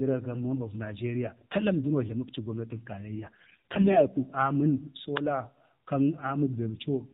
federal gomman of nijeriya, tala əmdəno ləməkcəg gomnatəg taraiyya tala vaiku amən sola amən bemco